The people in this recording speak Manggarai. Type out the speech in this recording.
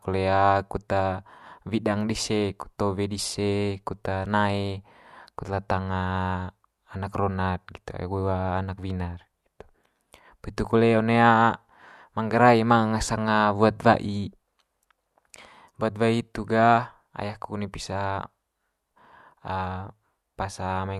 kole kut widang dise kut towe dise kut nae kut latang anak rona'd nggitu. Ai bo anak wina'r, poli itu kole one manggarai manga ngasang wuat wai wuat wai itu gah ai aku one pisa pas mai